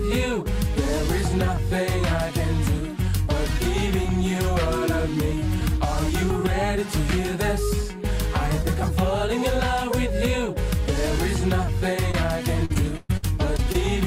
you There is nothing I can do But giving you all of me Are you ready to hear this?